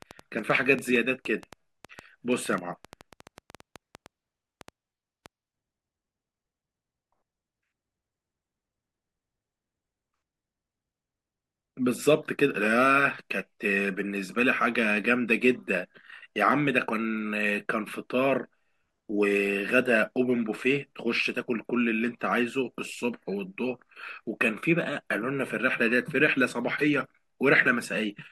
كان في حاجات زيادات كده بص يا معلم بالظبط كده لا كانت بالنسبه لي حاجه جامده جدا يا عم ده كان كان فطار وغدا اوبن بوفيه تخش تاكل كل اللي انت عايزه الصبح والظهر وكان في بقى قالوا لنا في الرحله ديت في رحله صباحيه ورحله مسائيه